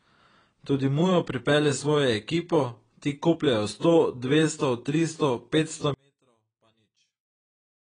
Tudi Mujo pripelje svojo ekipo, ti kopljejo sto, dvesto, tristo, petsto metrov, pa nič.